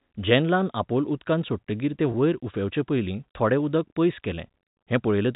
जॅन्लान आपोल उदकांत सोडटकीर तें वयर उफेंवचेपयलीं थोडें उदक पयस केलें, हें पळयलें